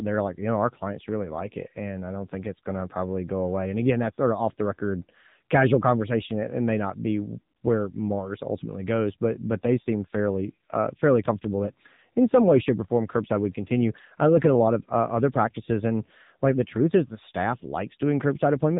they're like, you know, our clients really like it, and I don't think it's going to probably go away. And again, that's sort of off the record, casual conversation. It, it may not be where Mars ultimately goes, but but they seem fairly uh, fairly comfortable that in some way, shape, or form, curbside would continue. I look at a lot of uh, other practices, and like the truth is, the staff likes doing curbside appointments.